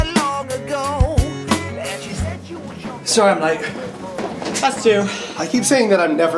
Sorry I'm late. Us too. I keep saying that I'm never